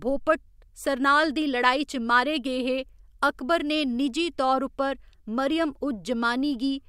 भोपट सरनाल दी लड़ाई च मारे गे हे, अकबर ने निजी तौर उप्पर मरियम उज जमानी गी,